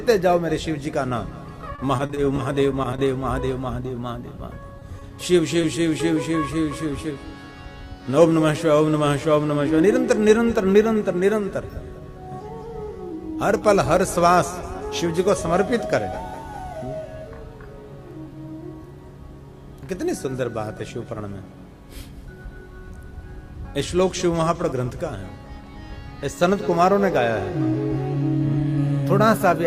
लेते जाओ मेरे शिव जी का नाम महादेव महादेव महादेव महादेव महादेव महादेव महादेव शिव शिव शिव शिव शिव शिव शिव शिव ओम नमः शिवाय ओम नमः शिवाय ओम नमः शिवाय निरंतर निरंतर निरंतर निरंतर हर पल हर श्वास शिव जी को समर्पित करेगा कितनी सुंदर बात है शिव प्रण में श्लोक शिव महाप्र ग्रंथ का है सनत कुमारों ने गाया है थोड़ा सा भी